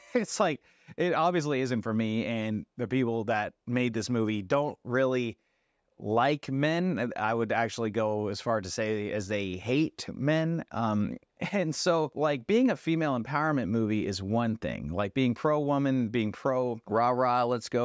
it's like, it obviously isn't for me. And the people that made this movie don't really like men. I would actually go as far to say as they hate men. Um, and so, like, being a female empowerment movie is one thing. Like, being pro woman, being pro rah rah, let's go,